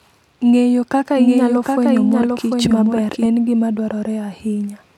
Ng'eyo kaka inyalo fwenyo mor kich maber en gima dwarore ahinya.